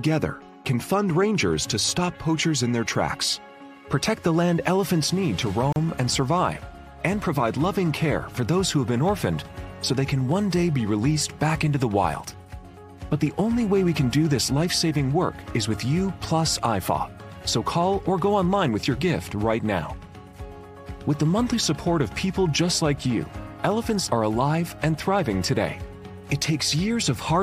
together can fund rangers to stop poachers in their tracks, protect the land elephants need to roam and survive, and provide loving care for those who have been orphaned so they can one day be released back into the wild. But the only way we can do this life saving work is with you plus IFAW. So call or go online with your gift right now. With the monthly support of people just like you, elephants are alive and thriving today. It takes years of hard